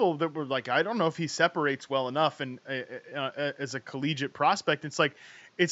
that were like, I don't know if he separates well enough and uh, uh, as a collegiate prospect. It's like it's